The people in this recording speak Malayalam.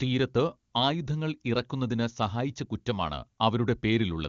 തീരത്ത് ആയുധങ്ങൾ ഇറക്കുന്നതിന് സഹായിച്ച കുറ്റമാണ് അവരുടെ പേരിലുള്ളത്